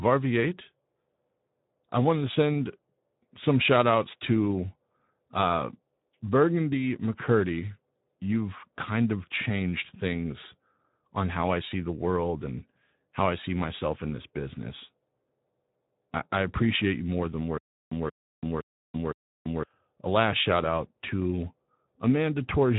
RV8. I wanted to send some shout outs to uh, Burgundy McCurdy. You've kind of changed things on how I see the world and how I see myself in this business. I, I appreciate you more than words a last shout out to Amanda